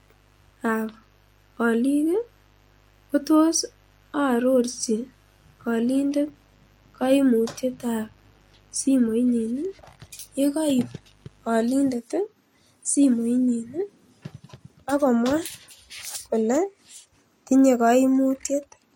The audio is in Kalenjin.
olik kotos aarochi olindet kaimutietab simoinyin. Yekoip olindet simoinyin ii akomwa kolee tinye koimutiet